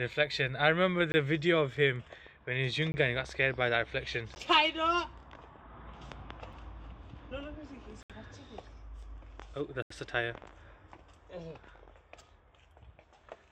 Reflection. I remember the video of him when he was younger and he got scared by that reflection. Tied no, look, there's he's watching it. Oh, that's the tyre.